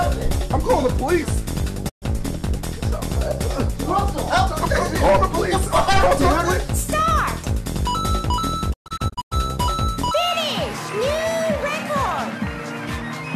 I'm calling the police.